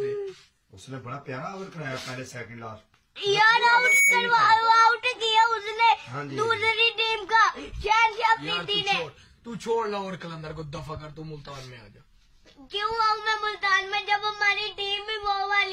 اس نے بڑا پیارا سیکنڈ کروا آؤٹ کیا اس نے ہاں جی. دوسری ٹیم کا دفع کر کیوں آؤں میں ملتان میں جب ہماری ٹیم بھی وہ والی